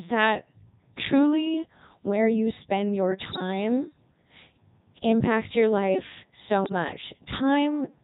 is that truly where you spend your time impacts your life so much. Time